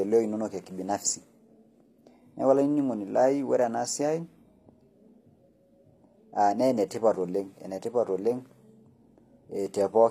ore ena siai naa enetipat oleng'